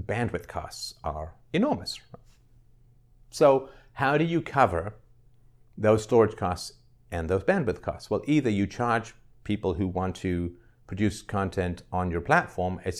bandwidth costs are enormous. So, how do you cover those storage costs and those bandwidth costs? Well, either you charge people who want to produce content on your platform a